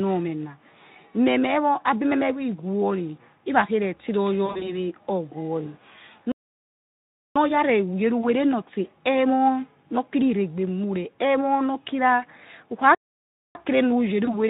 nor meh na meh meh or wor abi me̱ me or igwe ori ira khei retse he ri or ya re uwere notse emo nor kiri who regbe mu re emo nor kira who kha kere nu yere